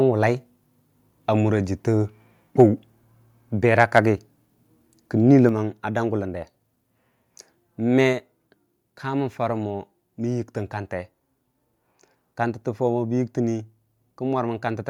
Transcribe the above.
wulleul a mura jittə kwau berə kaggi kən nu ləmang a dan gʊlən de nwe kamən garə mo bən yiktən kante kautətə mən gau mon mən yiktən kəu mwarmən kantə tə